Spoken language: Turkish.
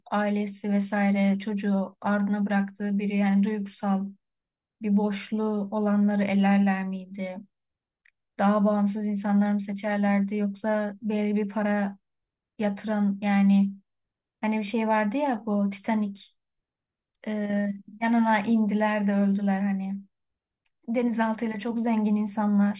ailesi vesaire çocuğu ardına bıraktığı biri yani duygusal bir boşluğu olanları elerler miydi? Daha bağımsız insanları mı seçerlerdi yoksa belli bir para yatıran yani hani bir şey vardı ya bu Titanic e, yanına indiler de öldüler hani denizaltıyla çok zengin insanlar